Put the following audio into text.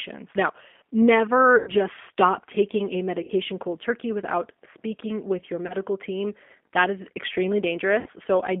Now, never just stop taking a medication cold turkey without speaking with your medical team. That is extremely dangerous. So, I